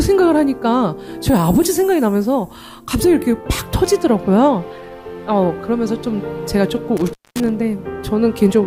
생각을 하니까 저희 아버지 생각이 나면서 갑자기 이렇게 팍 터지더라고요. 어 그러면서 좀 제가 조금 울컥했는데 저는 개인적으로